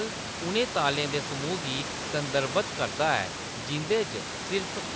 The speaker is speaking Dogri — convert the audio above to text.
उ'नें तालें दे समूह् गी संदर्भत करदा ऐ जिं'दे च सिर्फ